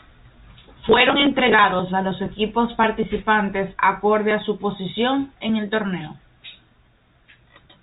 Fueron entregados a los equipos participantes acorde a su posición en el torneo.